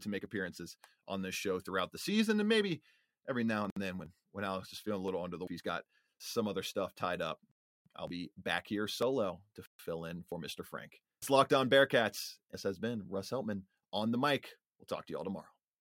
to make appearances on this show throughout the season and maybe every now and then when, when Alex is feeling a little under the he's got some other stuff tied up, I'll be back here solo to fill in for Mr. Frank. It's Locked On Bearcats. This has been Russ Heltman on the mic. We'll talk to y'all tomorrow.